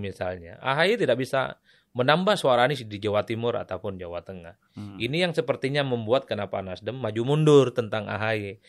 misalnya. AHY tidak bisa menambah suara Anies di Jawa Timur ataupun Jawa Tengah. Hmm. Ini yang sepertinya membuat kenapa Nasdem maju mundur tentang AHY,